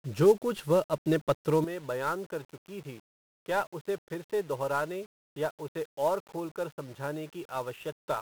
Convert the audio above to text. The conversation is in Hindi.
जो कुछ वह अपने पत्रों में, बयान कर चुकी थी, क्या उसे फिर से दोहराने, या उसे और खोलकर समझाने की आवश्यकता